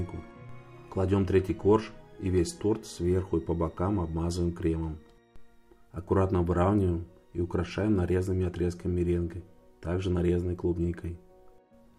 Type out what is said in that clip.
Кладем третий корж и весь торт сверху и по бокам обмазываем кремом. Аккуратно выравниваем и украшаем нарезанными отрезками меренги, также нарезанной клубникой.